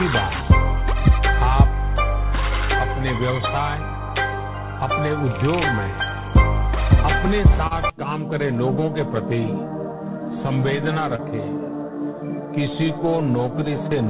बात आप अपने व्यवसाय अपने उद्योग में अपने साथ काम करे लोगों के प्रति संवेदना रखे किसी को नौकरी से